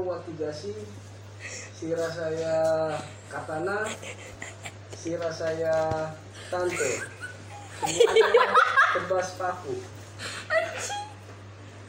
Wakigasi Sirah saya Katana Sirah saya Tante Semuanya tebas paku